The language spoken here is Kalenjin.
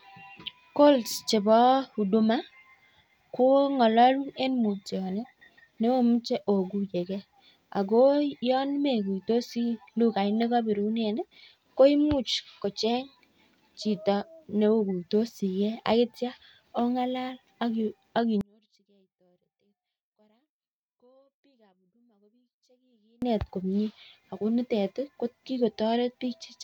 (calls ab huduma) ko ngalalun eng mutyanet koraa kikinet komnyee ako kikotoret bik chechang